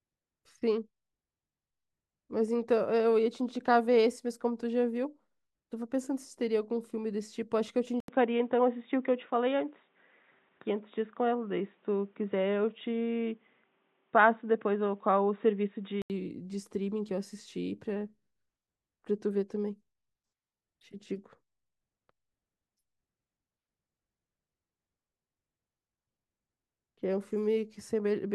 Sim. Mas então, eu ia te indicar ver esse, mas como tu já viu, tava pensando se teria algum filme desse tipo. Acho que eu te indicaria então assistir o que eu te falei antes, 500 dias com ela. Daí, se tu quiser, eu te passo depois o, qual o serviço de, de streaming que eu assisti pra, pra tu ver também. Te digo. Que é um filme que é bem,